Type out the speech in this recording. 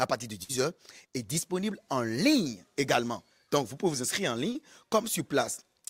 à partir de 10h et disponible en ligne également. Donc, vous pouvez vous inscrire en ligne comme sur place.